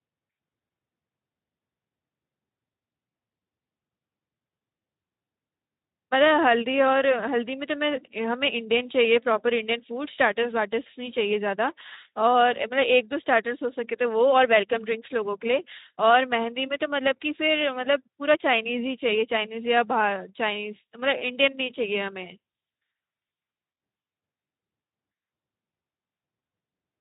मतलब हल्दी और हल्दी में तो मैं हमें इंडियन चाहिए proper Indian food starters waters नहीं चाहिए ज्यादा और मतलब एक दो स्टार्टर्स हो सके तो वो और वेलकम ड्रिंक्स लोगों के लिए और मेहंदी में तो मतलब कि फिर मतलब पूरा चाइनीज ही चाहिए चाइनीज या बाहर चाइनीज मतलब इंडियन नहीं चाहिए हमें